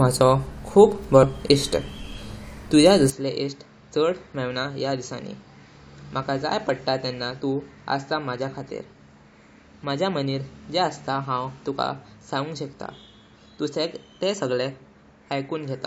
माझो खूप बरो ईष्ट। तुझा झालेलें ईष्ट छाड मेवणया दीसानी। माका जाई पडता तेन्ना तू असता माजा खातीर। माझा मनीर जे असता हांव तुका सांगूं शक्ता, तू ते सगळें आइकून घेतां।